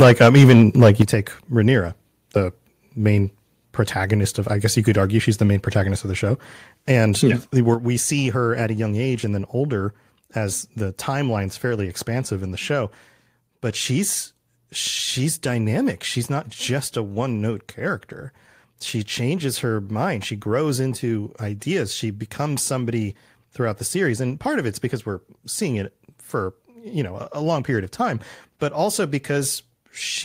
Like um, even like you take Rhaenyra, the main protagonist of. I guess you could argue she's the main protagonist of the show, and yeah. we see her at a young age and then older as the timeline's fairly expansive in the show, but she's she's dynamic. She's not just a one note character. She changes her mind. She grows into ideas. She becomes somebody throughout the series. And part of it's because we're seeing it for, you know, a, long period of time, but also because she